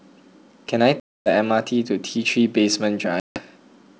can I take M R T to T three Basement Drive